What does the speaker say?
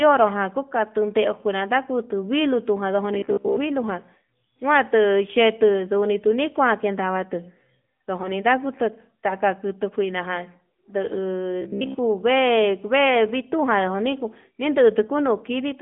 ionro jan kukatun nde ukuranta, kutu viluu tujan none nituku viluu ján kuandu xhetuu nduni tunikuan nduken ndavatu ndojo nanitu ndanii nakutu kuina ján, nduu nikuu vee vidujan niko nituu nuko kiditu.